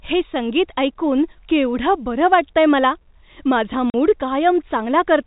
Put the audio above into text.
हे संगीत ऐकून केवढं बरं वाटतंय मला. माझा मूड कायम चांगला करतं